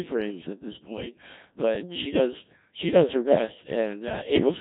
E-frames at this point. But mm. she does she does her best, and uh, Able